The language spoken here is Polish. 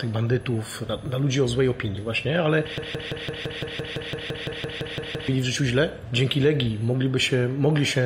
tych bandytów, na, na, ludzi o złej opinii właśnie, ale zrobili w życiu źle, dzięki Legii mogliby się, mogli się